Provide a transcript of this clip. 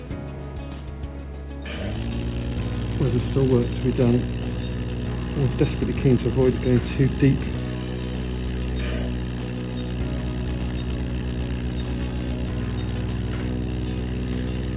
whether well, still work to be done I'm desperately keen to avoid going too deep.